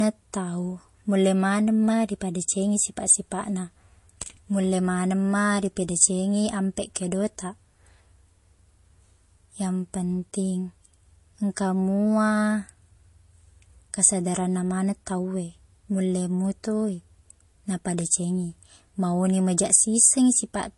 tau, mulle maneng ma dipadecengi sipaq-sipaqna. Mulle maneng ma dipadecengi ampeq kedotaq. Yang penting, engka mua kesadaranna maneng tauwe. Mulle mo tu napadecengi. Mauni majaq sisi sipaqtaq